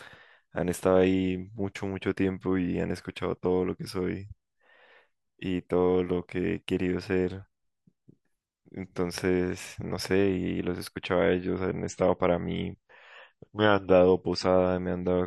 han estado ahí mucho, mucho tiempo y han escuchado todo lo que soy y todo lo que he querido ser. Entonces, no sé, y los escuchaba a ellos, han estado para mí, me han dado posada, me han dado